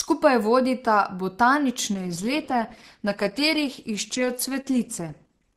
Skupaj vodita botanične izlete, na katerih iščejo cvetlice.